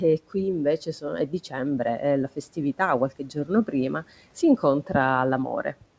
e qui invece sono, è dicembre, è la festività, qualche giorno prima si incontra l'amore,